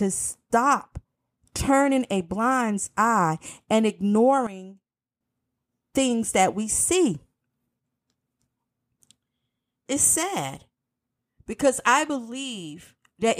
to stop turning a blind eye and ignoring things that we see. It's sad. Because I believe that